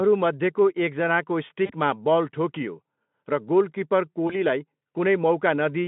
मध्येको एकजनाको स्टिकमा बल ठोकियो र गोलकिपर कोलीलाई कुनै मौका नदिई